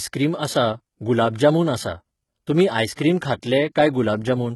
Ice cream आसा, गुलाब जामून आसा. तुमी आयसक्रीम खातले, काय गुलाब जामून?